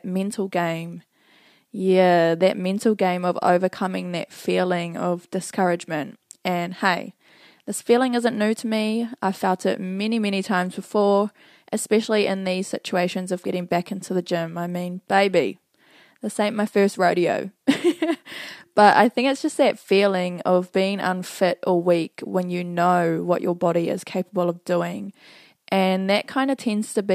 mental game. Yeah, that mental game of overcoming that feeling of discouragement. And hey, this feeling isn't new to me. I've felt it many, many times before, especially in these situations of getting back into the gym. I mean, baby, this ain't my first rodeo. but I think it's just that feeling of being unfit or weak when you know what your body is capable of doing. And that kind of tends to be